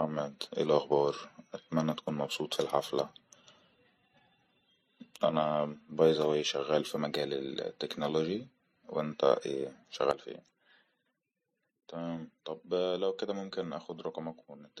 محمد اي ال اخبار اتمنى تكون مبسوط في الحفله انا باي زا وي شغال في مجال التكنولوجي وانت شغال فين تمام لو كده ممكن اخ رقمك ونتقابل